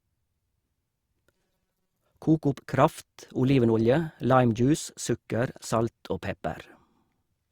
Kok opp kraft, olivenolje, limejuice, sukker, salt og pepper.